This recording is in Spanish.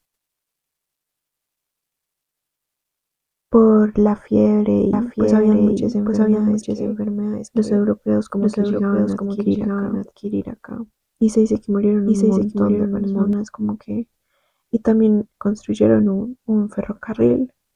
por la fiebre y pues habían muchas enfermedades que los europeos como que llegaban a adquirir acá. Y se dice que murieron un montón de personas como que... Y también construyeron un, un ferrocarril